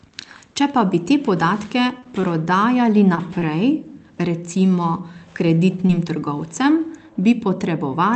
Če pa bi te podatke prodajali naprej, recimo kreditnim trgovcem, bi potrebovali